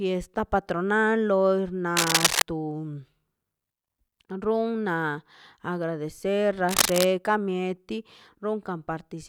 fiesta patronal loi na xto ronna agradecer axt xe ka mieti ronkan